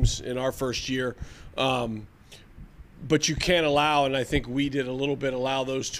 in our first year. Um, but you can't allow, and I think we did a little bit allow those two